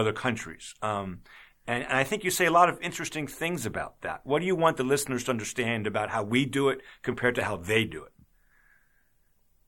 other countries. Um, and, and, I think you say a lot of interesting things about that. What do you want the listeners to understand about how we do it compared to how they do it?